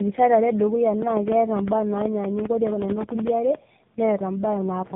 rishat are edukuya naa keeta mbaa naanyanyuk, na ore kulie are neeta mbaa